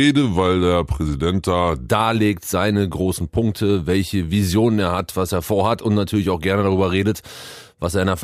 Rede, weil der Präsident da darlegt seine großen Punkte, welche Visionen er hat, was er vorhat und natürlich auch gerne darüber redet, was er in der